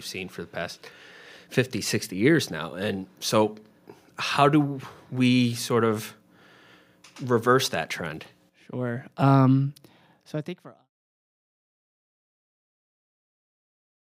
seen for the past 50, 60 years now. And so, how do we sort of reverse that trend? Sure. Um, so, I think for us, it's important to um, be unequivocal